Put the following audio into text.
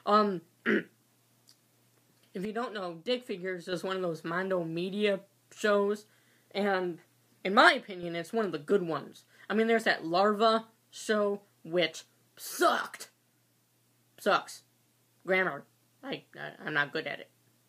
Um, if you don't know, Dick Figures is one of those Mondo Media shows, and in my opinion, it's one of the good ones. I mean, there's that Larva show which sucked, sucks. Grammar, I, I I'm not good at it.